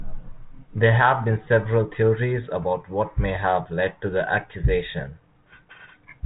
There have been several theories about what may have led to the accusation.